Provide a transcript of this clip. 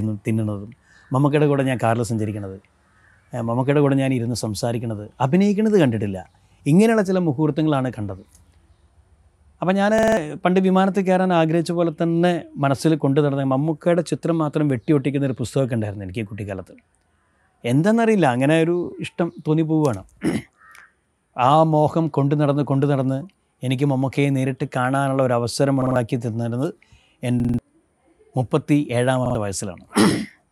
തിരുന്ന് തിന്നുന്നതും മമ്മക്കയുടെ കൂടെ ഞാൻ കാറിൽ സഞ്ചരിക്കണത് മമ്മക്കയുടെ കൂടെ ഞാൻ ഇരുന്ന് സംസാരിക്കണത് അഭിനയിക്കുന്നത് കണ്ടിട്ടില്ല ഇങ്ങനെയുള്ള ചില മുഹൂർത്തങ്ങളാണ് കണ്ടത് അപ്പം ഞാൻ പണ്ട് വിമാനത്തിൽ കയറാൻ ആഗ്രഹിച്ച പോലെ തന്നെ മനസ്സിൽ കൊണ്ടു നടന്ന മമ്മൂക്കയുടെ ചിത്രം മാത്രം വെട്ടിയൊട്ടിക്കുന്ന ഒരു പുസ്തകമൊക്കെ ഉണ്ടായിരുന്നു എനിക്ക് കുട്ടിക്കാലത്ത് എന്തെന്നറിയില്ല അങ്ങനെ ഒരു ഇഷ്ടം തോന്നി പോവുകയാണ് ആ മോഹം കൊണ്ടു നടന്ന് കൊണ്ടു നടന്ന് എനിക്ക് മമ്മക്കയെ നേരിട്ട് കാണാനുള്ള ഒരു അവസരം ഉണ്ടാക്കി തന്നിരുന്നത് എൻ്റെ മുപ്പത്തി ഏഴാമത്തെ വയസ്സിലാണ്